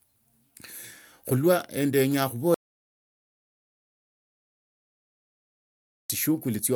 lwa endizenya khubola echishughuli